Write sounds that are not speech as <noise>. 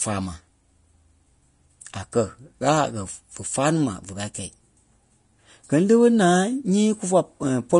fâa maa a kɛ̀, Ɣâla a kɛ̀ vè fâa ní ma ve pâi kɛ̂i. Gɛ ni le ɓé naa nyii ku fá <hesitation> pɔri